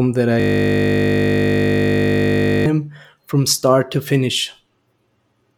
that i time from start to finish